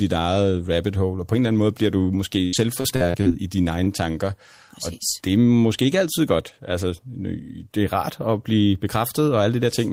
dit eget rabbit hole, og på en eller anden måde bliver du måske selvforstærket i dine egne tanker. Præcis. Og det er måske ikke altid godt. Altså, det er rart at blive bekræftet og alle de der ting,